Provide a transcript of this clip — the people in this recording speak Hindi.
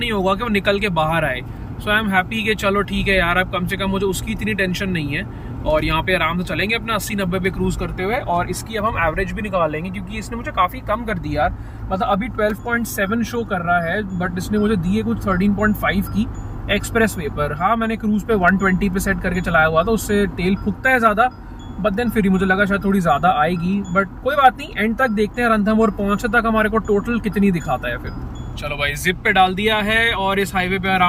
नहीं होगा कि वो निकल के बाहर आए सो आई एम हैप्पी कि चलो ठीक है यार अब कम से कम मुझे उसकी इतनी टेंशन नहीं है और यहाँ पे आराम से चलेंगे अपना अस्सी नब्बे पे क्रूज़ करते हुए और इसकी अब हम एवरेज भी निकाल लेंगे क्योंकि इसने मुझे काफ़ी कम कर दी यार मतलब अभी 12.7 शो कर रहा है बट इसने मुझे दिए कुछ 13.5 की एक्सप्रेस वे पर हाँ मैंने क्रूज़ पे 120 पे सेट करके चलाया हुआ था उससे तेल फूकता है ज़्यादा बट देन फिर मुझे लगा शायद थोड़ी ज़्यादा आएगी बट कोई बात नहीं एंड तक देखते हैं रंथम और पहुँचे तक हमारे को टोटल कितनी दिखाता है फिर चलो भाई जिप पे डाल दिया है और इस हाईवे पे आराम